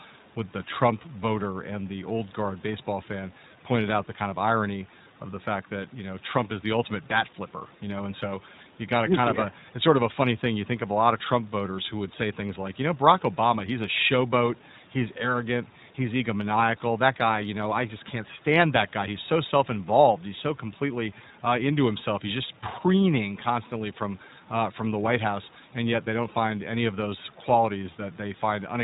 with the Trump voter and the old guard baseball fan pointed out the kind of irony of the fact that you know Trump is the ultimate bat flipper, you know, and so you got a kind of yeah. Uh, a it's sort of a funny thing. You think of a lot of Trump voters who would say things like, you know, Barack Obama, he's a showboat, he's arrogant, he's egomaniacal. That guy, you know, I just can't stand that guy. He's so self-involved. He's so completely uh, into himself. He's just preening constantly from uh, from the White House, and yet they don't find any of those qualities that they find